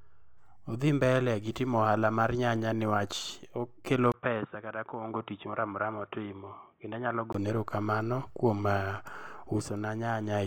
odhi mbele gi ohala mar nyanya niwach okelo pesa koonge tich moro amora motimo. Kendo anyalo gone erokamano kuom usona nyanya